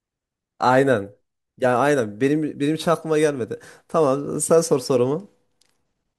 Aynen. Yani aynen. Benim benim hiç aklıma gelmedi. Tamam, sen sor sorumu.